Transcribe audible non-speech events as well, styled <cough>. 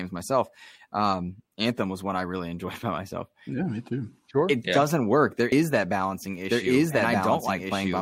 games myself. Um, Anthem was one I really <laughs> enjoyed by myself. Yeah, me too. Sure. It yeah. doesn't work. There is that balancing issue, and I don't like playing by